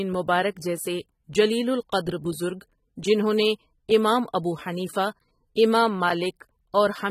بن مبارک جیسے جلیل القدر بزرگ ،جنہوں نے امام ابو حنیفہؒ، امام مالکؒ اورحمید